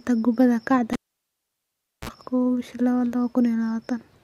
Kubadda Cagta Ings, Bale, Pukki, Richarlison, Salah